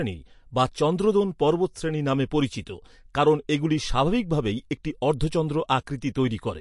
শ্রেনী বা চন্দ্রদ্রোণ পর্বতশ্রেণী নামে পরিচিত, কারণ এগুলি স্বাভাবিকভাবেই একটি অর্ধচন্দ্র আকৃতি তৈরি করে।